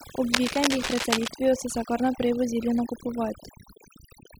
Ob vikendih pred selitvijo so se kar naprej vozili nakupovat.